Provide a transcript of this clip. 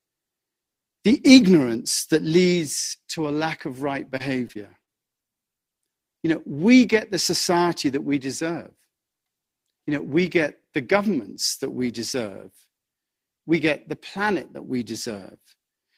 The ignorance that leads to a lack of right behavior. You know, we get the society that we deserve. You know, we get the governments that we deserve. We get the planet that we deserve.